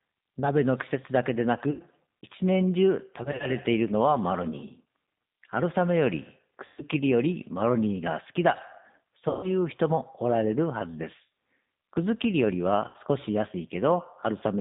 鍋の季節だけでなく、一年中食べられているのはマロニー。春雨より、くきりよりマロニーが好きだ。そいう人もおられるはずです。くずきりよりは少し安いけど、春雨